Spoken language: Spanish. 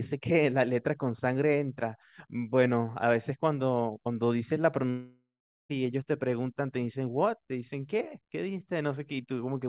dice que la letra con sangre entra. Bueno, a veces cuando, cuando dices la pronunciación y ellos te preguntan, te dicen, ¿what? Te dicen, ¿qué? ¿Qué dijiste? No sé qué. Y tú como que,